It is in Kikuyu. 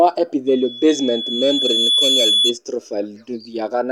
wa epithelial basement membrane corneal dystrophy ndũthiaga na